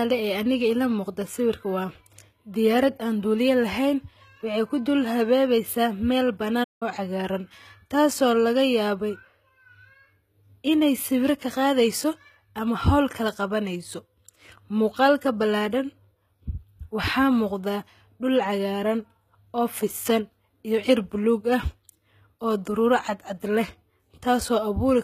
laeeh aniga ila muqda sawirka waa diyaarda aan duliya leheen waxay kudul hawawesa meel banan oo cagaran taaso lagayabe inay sawira kaqadheeso ama holkal qawaneeso. Muqalka balaran waxa muqda duul cagaraan oo fidsan iyo ciir blue aah oo durura cadcad leeh taaso aburi